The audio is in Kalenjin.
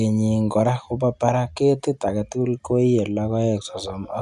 Rurenyin kora kobo barak. Ketit agetugul koiye kiloisiek sosom